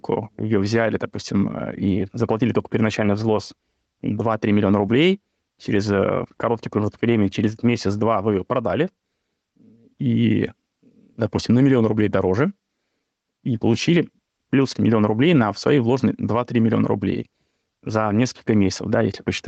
ее взяли, допустим, э, и заплатили только первоначальный взнос 2-3 миллиона рублей, через э, короткий промежуток времени, через месяц-два вы ее продали, и, допустим, на миллион рублей дороже, и получили плюс миллион рублей на в свои вложенные 2-3 миллиона рублей за несколько месяцев. Да, если посчитать